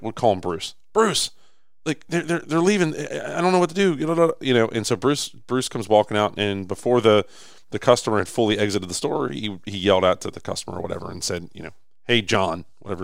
we'll call him Bruce. Bruce." Like they're, they're they're leaving. I don't know what to do. You know, you know. And so Bruce Bruce comes walking out, and before the the customer had fully exited the store, he he yelled out to the customer or whatever and said, you know, hey John, whatever